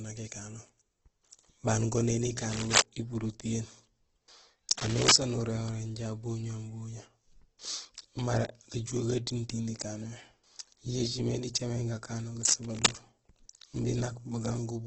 nak ikano. Baan go nang ikano go ipurul tiyééŋ, anusaan nuréhoré, inja abuñahoom buña mara gajuho gatintiiŋ nikanohé. Yo écimé nicaméén gakano gasabadoor imbi nak bugaan